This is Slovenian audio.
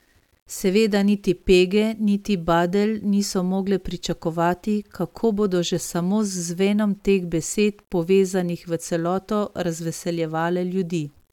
Seveda niti pege niti badelj niso mogle pričakovati, kako bodo že samo z zvenom teh besed, povezanih v celoto, razveseljevale ljudi.